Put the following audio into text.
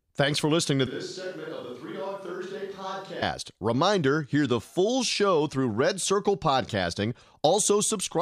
Thanks for listening to this segment of the Three Dog Thursday podcast. Reminder hear the full show through Red Circle Podcasting. Also, subscribe